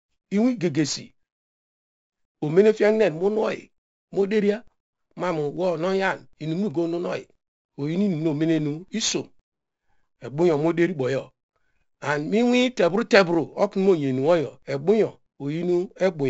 inoi gegesi omene fie hmen munuoyi oderia manu wo ononyan migo nun oyi oyin inum nu omeren nu isom ebun mo den uboyo and mi inui terruterra kma oyenmoyo ebunyo oyin ebun